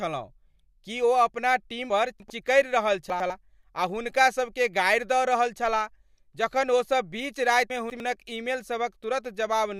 छलहुँ कि ओ अपना टीम पर चिकरि रहल छलाह आ हुनकासभकेँ गारि दऽ रहल छलाह जखन ओसभ बीच रातिमे हुनक ईमेलसभक तुरत जवाब